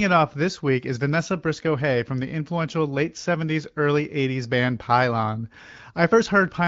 it off this week is Vanessa Briscoe Hay from the influential late 70s, early 80s band Pylon. I first heard